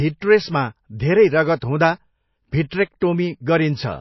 भिट्रेसमा धेरै रगत हुँदा भिट्रेक्टोमी गरिन्छ।